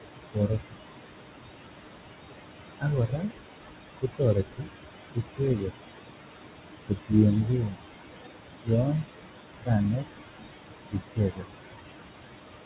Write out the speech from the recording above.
boror. Ak kora kotoreti icheket kotienge yon kang'et icheget